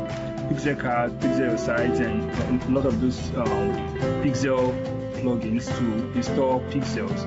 pixel card, pixel sites and a lot of those um, pixel plugins to install pixels